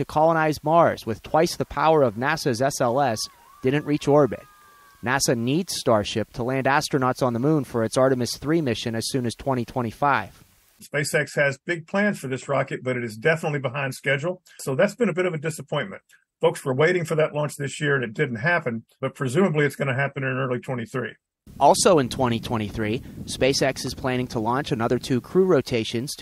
colonize Mars with twice the power of NASA's SLS, didn't reach orbit. NASA needs Starship to land astronauts on the moon for its Artemis 3 mission as soon as 2025. SpaceX has big plans for this rocket, but it is definitely behind schedule. So that's been a bit of a disappointment. Folks were waiting for that launch this year and it didn't happen, but presumably it's going to happen in early 23. Also in 2023, SpaceX is planning to launch another two crew rotations to